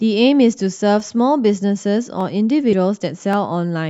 the aim is to serve small businesses or individuals that sell online